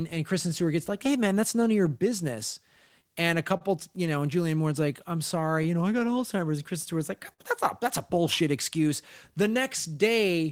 and Kristen Stewart gets like, Hey man, that's none of your business. And a couple, you know, and Julianne Moore's like, "I'm sorry, you know, I got Alzheimer's." And Kristen Stewart's like, "That's a that's a bullshit excuse." The next day,